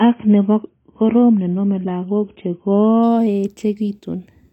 Ak nemokorom nenome logok chekoechekitun.